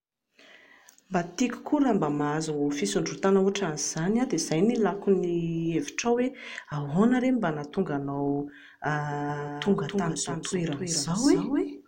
Mba tiako koa raha mba mahazo fisondrotana ohatran'izany aho dia izay no ilàko ny hevitrao hoe ahoana re no mba nahatonga anao tamin'izao toerana izao e?